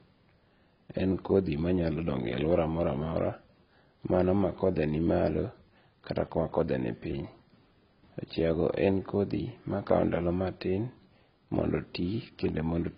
en kothi manyalo donge e aluora mora mora, mano ma kothe ni malo kata ma kothe ni piny, ochiago en kothi makawo ndalo matin mondo oti kendo mondo